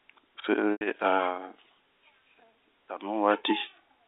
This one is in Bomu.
Feviriye a tanu wati.